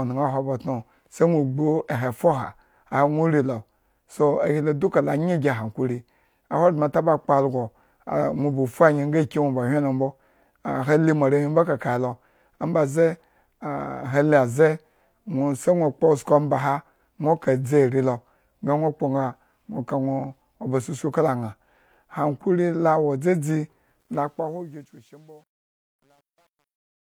nalg oha ba tno sai nwo gbu eha fuha aha nwo ri lo, so ayi lo duka la nyagi hankuri ahogbren ataba akpo algo a gno bo fu anye nga aki no ba wyen bo, hali moarenwhi bo akaka helo, amba ʒe hali aʒe gno sai nwo sko omba aha nwo ka adzi ari lo nga gno kpo nga nwo ba susuku ka la nã. Hankuri la wo dʒeʒi la kpaho gyi chukushi mbo la sa amba